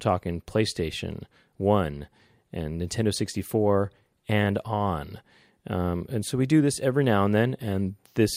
talking PlayStation 1 and Nintendo 64 and on. Um, and so, we do this every now and then, and this